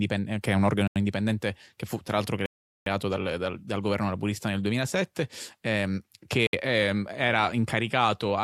indipendente, che è un organo indipendente che fu tra l'altro creato dal, dal, dal governo laburista nel 2007, ehm, che ehm, era incaricato